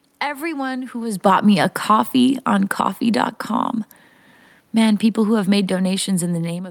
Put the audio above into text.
everyone who has bought me a coffee on Ko-fi.com. Man, people who have made donations in the name